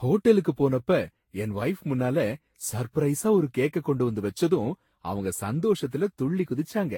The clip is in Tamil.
ஹோட்டலுக்கு போனப்ப என் வைஃப் முன்னால சர்ப்ரைஸா ஒரு கேக்க கொண்டு வந்து வச்சதும் அவங்க சந்தோஷத்துல துள்ளி குதிச்சாங்க.